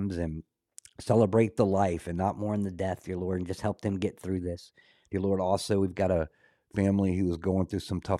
and celebrate the life and not mourn the death, dear Lord, and just help them get through this. Dear Lord, also, we've got a family who is going through some tough